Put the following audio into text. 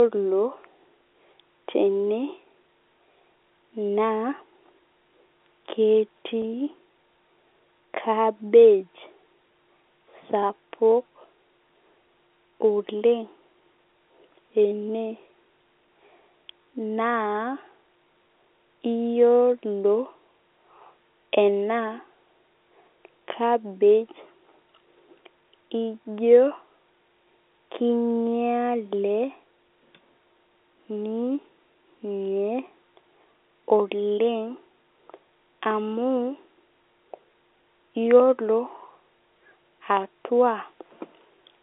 tene na ketii kabej sapuk oleng ene naa iyolo ena kabej ijo kinyale ninye oleng amu yiolo atua